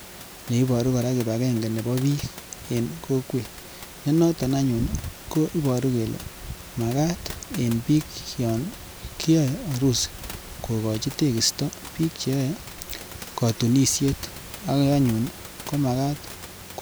ne iboru koraa kibangenge nebo biik en kokwet ne noton anyun ne iboru kelee makat en biik yon kiyoe arusi kogochi tekisto biik che yoe kotunishet ko anyun ko makat